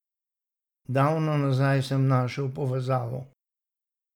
Davno nazaj sem našel povezavo.